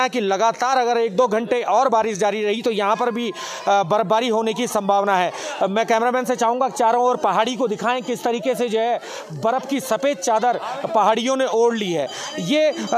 है कि लगातार अगर एक दो घंटे और बारिश जारी रही तो यहाँ पर भी बर्फबारी होने की संभावना है मैं कैमरामैन से चाहूँगा चारों ओर पहाड़ी को दिखाएँ किस तरीके से जो है बर्फ़ की की सफ़ेद चादर पहाड़ियों ने ओढ़ ली है ये